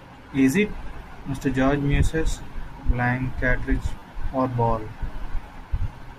"Is it," Mr. George muses, "blank cartridge or ball?"